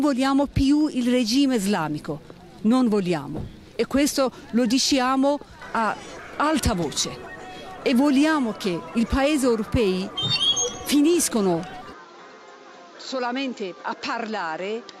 vogliamo più il regime islamico, non vogliamo. E questo lo diciamo a alta voce. E vogliamo che i paesi europei finiscono solamente a parlare